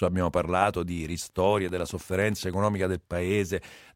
abbiamo parlato di ristori della sofferenza economica del paese,